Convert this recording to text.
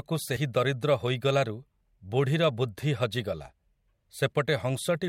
ସେହି ଦରିଦ୍ର ହୋଇଗଲାରୁ ବୁଢ଼ୀର ବୁଦ୍ଧି ହଜିଗଲା, ସେପଟେ ହଂସଟି